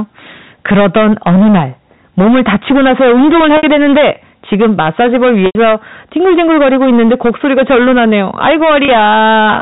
그러던 어느 날, 몸을 다치고 나서야 운동을 하게 되는데, 지금 마사지볼 위에서 뒹굴뒹굴거리고 있는데 곡소리가 절로 나네요. 아이고, 어리야.